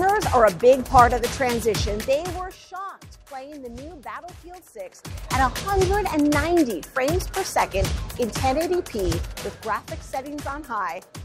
gamers are a big part of the transition. They were shocked playing the new Battlefield 6 at 190 frames per second in 1080p with graphics settings on high